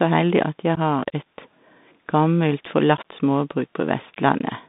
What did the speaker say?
heldig at jeg har et gammelt, forlatt småbruk på Vestlandet.